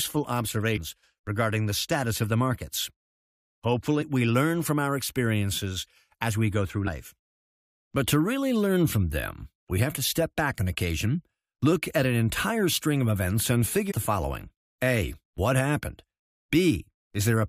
observations regarding the status of the markets. Hopefully, we learn from our experiences as we go through life. But to really learn from them, we have to step back an occasion Look at an entire string of events and figure the following. A. What happened? B. Is there a